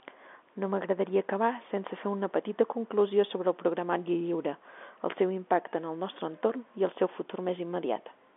No m'agradaria acabar sense fer una petita conclusió sobre el programari lliure, el seu impacte en el nostre entorn, i el seu futur més immediat.